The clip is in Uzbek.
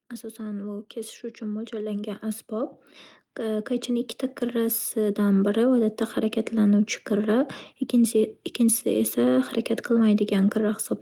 asosan u kesishish uchun mo'ljallangan asbob. Qaychini ikkita qirrasidan biri odatda harakatlanuvchi qirra, ikkinchisi esa harakat qilmaydigan qirra